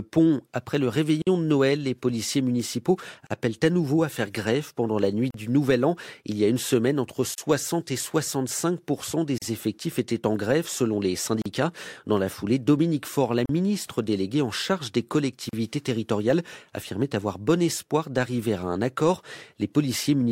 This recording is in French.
pont. Après le réveillon de Noël, les policiers municipaux appellent à nouveau à faire grève pendant la nuit du Nouvel An. Il y a une semaine, entre 60 et 65 des effectifs étaient en grève, selon les syndicats. Dans la foulée, Dominique Faure, la ministre déléguée en charge des collectivités territoriales, affirmait avoir bon espoir d'arriver à un accord. Les policiers